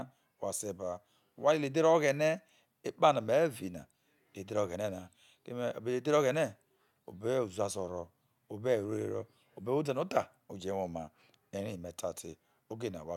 wa se ba wa lele edhere oghene ekpano me evi na lele edhere oghene na ke edhere oghene one ho uzuazo oro obe eruore oro obe ode notha oje woma eri me ta te oge na wa